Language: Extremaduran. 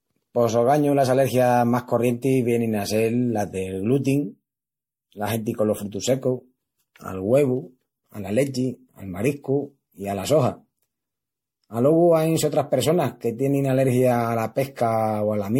Pos ogañu las alergias más corrientis vienin a sel las del glutei, la genti colos frutus secus, al güevu, ala lechi, al mariscu, i ala soja. Alogu ain sotras pressonas que tienin alergia ala pesca o la